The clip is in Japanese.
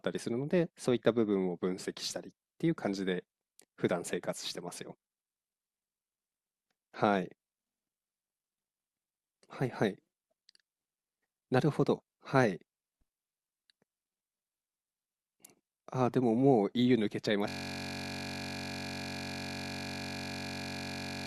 たりするので、そういった部分を分析したりっていう感じで、普段生活してますよ。はい。はいはい。なるほど。はい。あー、でももう EU 抜けちゃいま